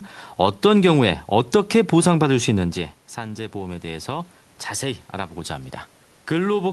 어떤 경우에 어떻게 보상받을 수 있는지 산재 보험에 대해서 자세히 알아보고자 합니다.